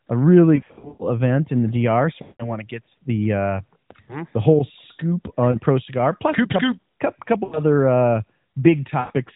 a really cool event in the DR. So want to get the uh, mm-hmm. the whole scoop on Pro Cigar plus Coop, a couple, couple other uh, big topics